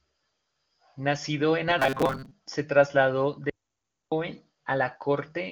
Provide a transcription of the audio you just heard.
Nacido en Aragón se trasladó desde joven a la corte